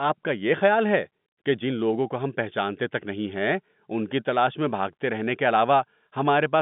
آپ کا یہ خیال ہے کہ جن لوگوں کو ہم پہچانتے تک نہیں ہیں ان کی تلاش میں بھاگتے رہنے کے علاوہ ہمارے پاس